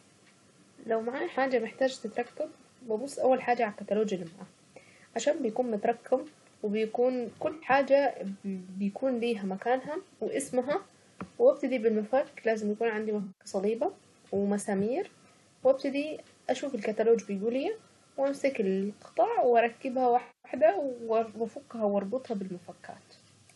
لو معايا حاجة، محتاجة ابص اول حاجة على الكتالوج عشان بيكون مترقم وبيكون كل حاجة بيكون ليها مكانها واسمها وابتدي بالمفك لازم يكون عندي مفك صليبة ومسامير وابتدي اشوف الكتالوج بيقول ايه وامسك القطع واركب واحدة واحدة وافكها واربطها بالمفكات.